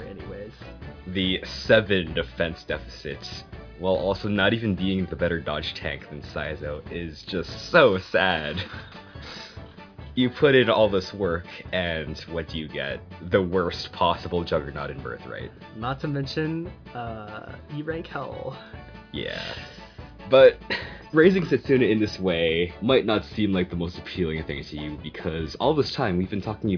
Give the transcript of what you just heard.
anyways. The 7 defense deficit, while also not even being the better dodge tank than Saizo, is just so sad. you put in all this work, and what do you get? The worst possible Juggernaut in Birthright. Not to mention, uh, E-rank hell. Yeah. But raising Setsuna in this way might not seem like the most appealing thing to you because all this time we've been talking